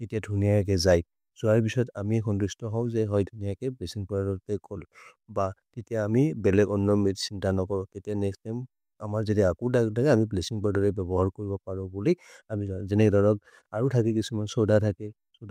तितिअ दुनिअ के जै। सो ऐबिस्तुत् अमी कोन्द्रिस्तो हव् जे होइधुन्य के भसिन्ग् परोतुले कोलो। भ तितिअ अमे बेले कोन् नोम् इति सिन् ध नक। तितिअ नेक्स्तेम्।